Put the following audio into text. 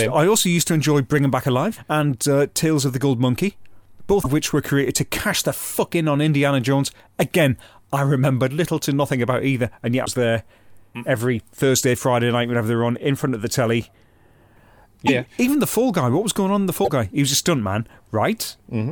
Same. I also used to enjoy Bring 'Em Back Alive and uh, Tales of the Gold Monkey, both of which were created to cash the fuck in on Indiana Jones. Again, I remembered little to nothing about either, and yet was there mm. every Thursday, Friday night, whenever they were on, in front of the telly. Yeah, e- yeah. Even the Fall Guy. What was going on in the Fall Guy? He was a stunt man, right? Mm-hmm.